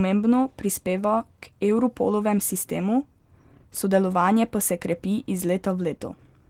Pomembno prispeva k Europolovem sistemu, sodelovanje pa se krepi iz leta v leto.